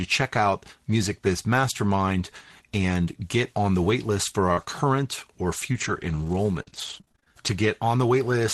to check out Music Biz Mastermind and get on the waitlist for our current or future enrollments to get on the wait list